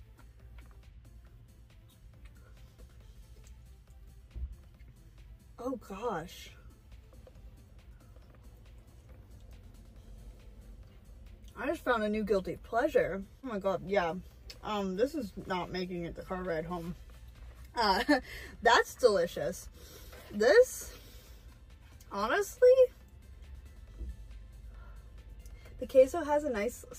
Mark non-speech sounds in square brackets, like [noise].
Oh gosh. I just found a new guilty pleasure. Oh my god, yeah. Um, this is not making it the car ride home. Uh, [laughs] that's delicious. This honestly, the queso has a nice